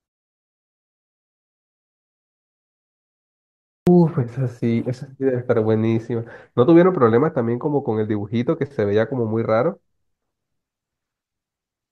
Uf, esa sí, esa sí debe estar buenísima. ¿No tuvieron problemas también como con el dibujito que se veía como muy raro?